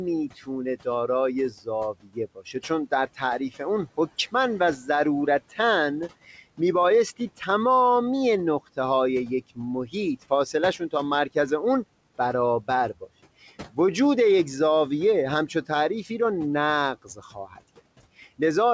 نمیتونه دارای زاویه باشه چون در تعریف اون حکمن و ضرورتن میبایستی تمامی نقطه های یک محیط شون تا مرکز اون برابر باشه وجود یک زاویه همچو تعریفی را نقض خواهد کرد لذا